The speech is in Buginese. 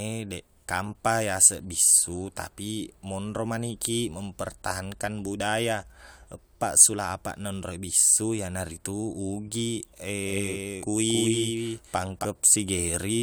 deqkampa yaseng bissu tapiq monro manikiq mempertahankan budaya eppaq sulapaq nonroi bissu iyanaritu ugiq kui pangkep sigeri